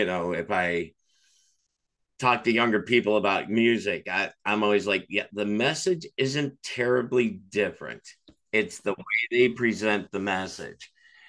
know if i talk to younger people about music I, i'm always like yeah the message isn't terribly different it's the way they present the message